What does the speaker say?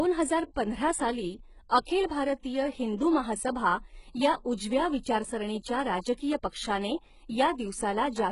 दोन हजार पंधरा साली अखिल भारतीय हिंदू महासभा या उजव्या विचारसरणीच्या राजकीय पक्षाने या दिवसाला